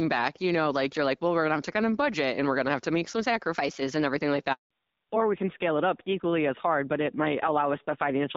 back, you know, like you're like, well, we're going to have to kind of budget and we're going to have to make some sacrifices and everything like that. Or we can scale it up equally as hard, but it might allow us the financial